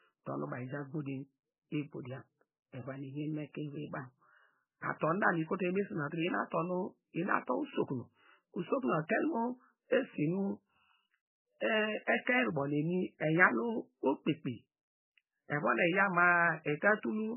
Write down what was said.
dor nu baw ejan gbedin igbediam eva nu eyen nu ekein igbediam eva nu eyen nu ekein ewey baw, ator na nu mi kotu yor kik- e baw eyin nu ator nu usokun eyan, usokun okel mu esinu ekein rubo nu eni eyan okpekpe eyan ma eta tul nu